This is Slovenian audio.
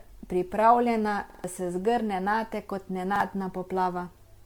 pripravljena, da se zgrne nate kot nenadna poplava.